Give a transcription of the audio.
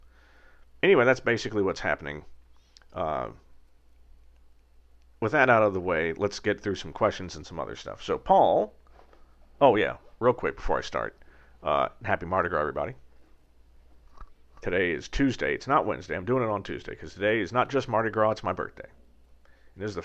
anyway, that's basically what's happening. Uh, with that out of the way, let's get through some questions and some other stuff. So, Paul, oh, yeah, real quick before I start, uh, happy Mardi Gras, everybody. Today is Tuesday. It's not Wednesday. I'm doing it on Tuesday because today is not just Mardi Gras, it's my birthday. And this is the